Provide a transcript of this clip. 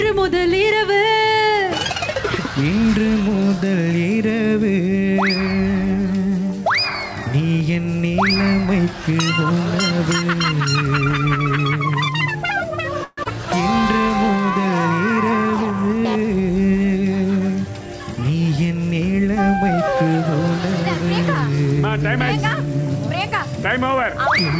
முதல் இரவு இன்று முதல் இரவு நீ என் நிலைமைக்கு உணவு இன்று முதல் இரவு நீ என் நிலைமைக்கு உணவு கிள்ளவா